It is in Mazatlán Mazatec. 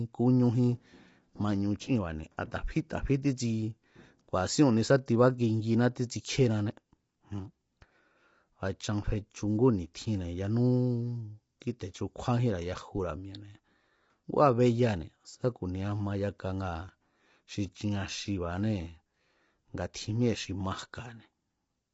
tu̱kúñújín mañu chínba̱ne̱ a̱ ta̱fí títsi ku̱a̱ra̱sín ku̱nisá tibákinginá tsítsikjíénané, jon a̱ chan fechu ngú ni̱tjinne̱ yanú kíte̱ chukjúájínra̱ yajura̱ mi̱e̱ ngua̱ beyane̱ sá ku̱nia ma yaka ngaa̱ xi chin axiba̱anée̱ nga tjin míée̱ xi majka̱ne̱